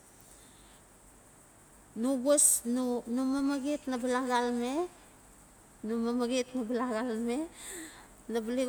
No was no mamaxet naba la xalame no mamaxet naba a xalame naba le